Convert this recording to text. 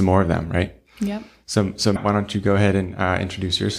more of them, right? Yep. So, so why don't you go ahead and uh, introduce